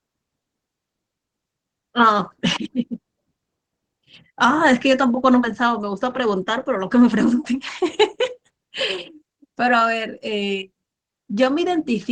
Ah, ah, es que yo tampoco nunca pensado. Me gusta preguntar, pero no que me pregunten. Pero a ver, eh, yo me identifico